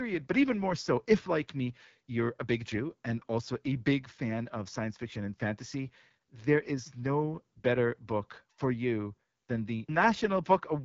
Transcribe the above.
period. But even more so, if like me, you're a big Jew and also a big fan of science fiction and fantasy, there is no better book for you than the National Book